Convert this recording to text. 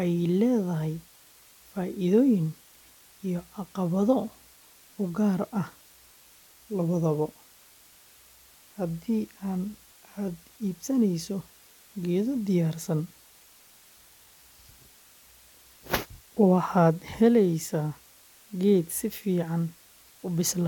muhiim u tahay faidoyin iyo caqawadho ugar ah lawadhawo hadii aad ibsaneyso iyado diyarsan waxaa helysa geed sifican ubislaade